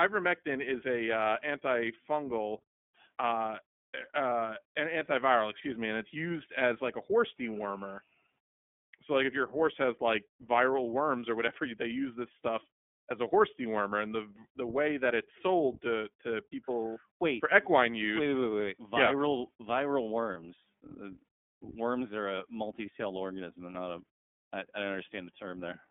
ivermectin is a uh antifungal uh uh an antiviral excuse me and it's used as like a horse dewormer so like if your horse has like viral worms or whatever, they use this stuff as a horse dewormer, and the the way that it's sold to to people wait for equine use. Wait, wait, wait, wait. viral yeah. viral worms. Uh, worms are a multi-cell organism, and not a. I, I don't understand the term there.